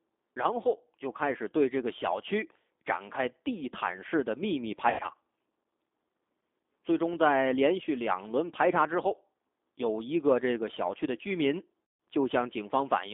然后就开始对这个小区展开地毯式的秘密排查。最终在连续两轮排查之后，有一个这个小区的居民就向警方反